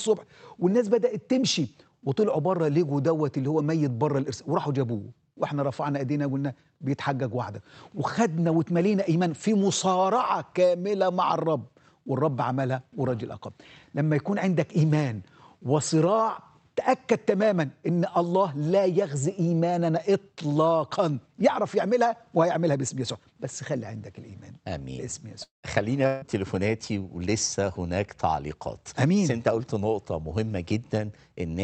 الصبح والناس بدات تمشي وطلعوا بره لجوا دوت اللي هو ميت بره الارسال وراحوا جابوه واحنا رفعنا ايدينا وقلنا بيتحجج وعده وخدنا واتملينا ايمان في مصارعه كامله مع الرب والرب عملها والراجل اقام لما يكون عندك ايمان وصراع تأكد تماما إن الله لا يغزي إيماننا إطلاقا يعرف يعملها وهيعملها باسم يسوع بس خلي عندك الإيمان أمين باسم يسوع خليني تليفوناتي ولسه هناك تعليقات أمين بس أنت قلت نقطة مهمة جدا